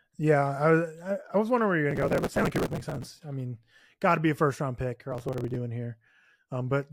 Yeah, I was, I was wondering where you're going to go there, but Stanley Kubrick makes sense. I mean, got to be a first round pick, or else what are we doing here? Um, but